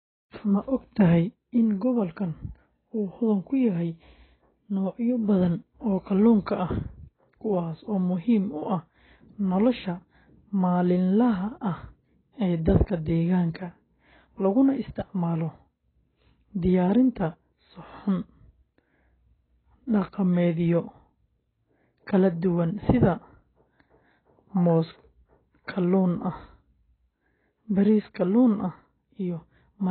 Maogtahay in gobolkan u hoon kuyahay noocya badhan oo kalluunka ah kuwaaso muhim u ah nolasha malinlaha ah ee dadka deeganka, laguna isticmalo diyarinta suxun. Dhaqameedyo Kala duwan sidha moos kalluun ah, bariis kalluun ah, iyo